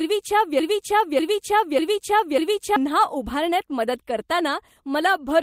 पूर्वीच्या पुन्हा उभारण्यात मदत करताना मला